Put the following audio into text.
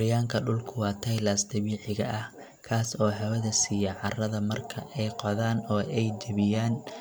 Gooryaanka dhulku waa tillers dabiiciga ah, kaas oo hawada siiya carrada marka ay qodaan oo ay jebiyaan